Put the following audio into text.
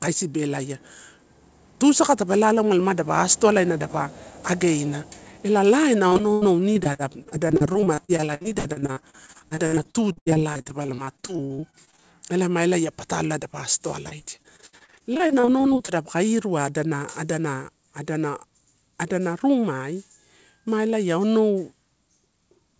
kaisi belaia, tusaka tape lalaumaela ma dapa astoalaina dapa ageina. Ela la ena ono onou nida adana ruma ti alai, nida adana adana tutialai tape lama tu, ela ma ela ppatalo ela elapa astowalaidia, la ena ono onou tada kairu adana, adana, adana, adana rumai malaia onou,